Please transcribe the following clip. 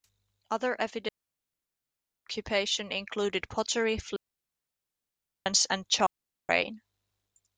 Other evidence occupation included pottery, flints, querns and charred grain.